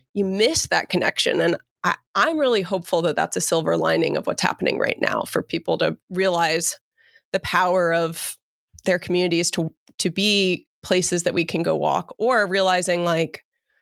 you miss that connection and I, i'm really hopeful that that's a silver lining of what's happening right now for people to realize the power of their communities to to be places that we can go walk or realizing like